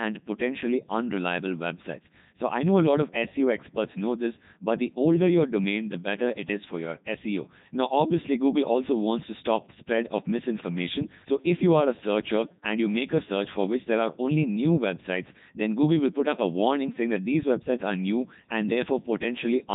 and potentially unreliable websites. So I know a lot of SEO experts know this, but the older your domain, the better it is for your SEO. Now, obviously, Google also wants to stop the spread of misinformation. So if you are a searcher and you make a search for which there are only new new websites, then Google will put up a warning saying that these websites are new and therefore potentially